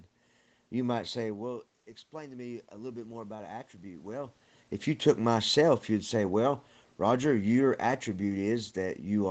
You might say, well, explain to me a little bit more about an attribute. Well, if you took myself, you'd say, well, Roger, your attribute is that you